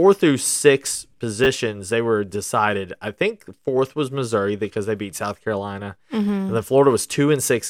through six positions they were decided. I think fourth was Missouri because they beat South Carolina, mm-hmm. and then Florida was two and six